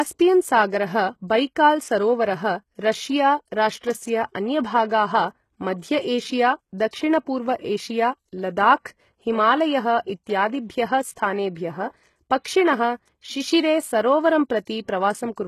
Caspian सागरः, Baikal सरोवरः, Russia राष्ट्रस्य अन्यभागाः, मध्य एशिया, दक्षिणपूर्व एशिया, लदाख्, हिमालयः इत्यादिभ्यः स्थानेभ्यः, पक्षिणः शिशिरे सरोवरं प्रति प्रवासं